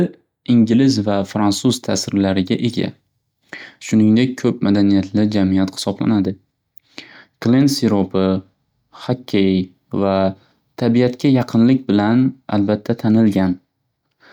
ingliz va franuz ta'sirlariga ega. Shuningdek, ko'p madaniyatli jamiyat hisoblanadi. Klen siropi, hokkey va tabiyatga yaqinlik bilan albatda tanilgan.